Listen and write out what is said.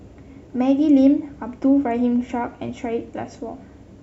Maggie Lim Abdul Rahim Ishak and Syed Alsagoff